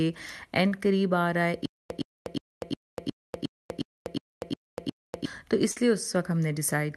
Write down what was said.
के एंड करीब आ रहा है तो इसलिए उस वक्त हमने डिसाइड